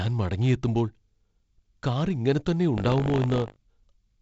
ഞാൻ മടങ്ങിയെത്തുമ്പോൾ കാർ ഇങ്ങനെ തന്നെ ഉണ്ടാവുമോന്ന്